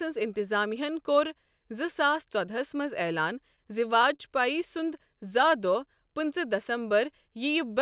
سنٛز انتظامیہ ہَن کوٚر زٕ ساس ژۄدہَس منٛز اعلان زِ واجپایی سنٛد زا دۄہ، پنژٕہ دسمبر یِیہٕ بےٚ